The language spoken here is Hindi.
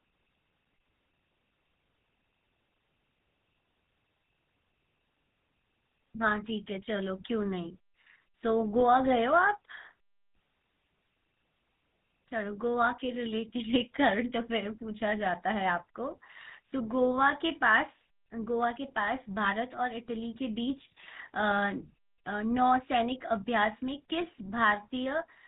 हाँ ठीक है चलो क्यों नहीं सो गोवा गए हो आप चलो गोवा के रिलेटेड एक करंट अफेयर पूछा जाता है आपको सो गोवा के पास गोवा के पास भारत और इटली के बीच अ, अ, नौसैनिक अभ्यास में किस भारतीय